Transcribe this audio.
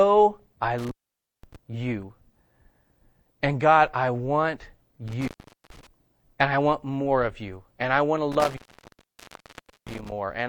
know I you and God, I want And I want more of you. And I want to more. And